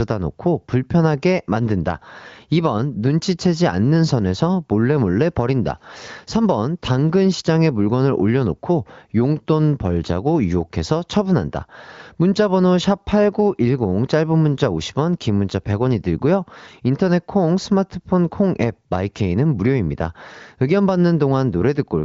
놓고 불편하게 만든다. 2번, 눈치채지 않는 선에서 몰래몰래 몰래 버린다. 3번, 당근 시장에 물건을 올려놓고 용돈 벌자고 유혹해서 처분한다. 문자번호 샵 8910, 짧은 문자 50원, 긴 문자 100원이 들고요. 인터넷 콩, 스마트폰 콩 앱, 마이케이는 무료입니다. 의견 받는 동안 노래 듣고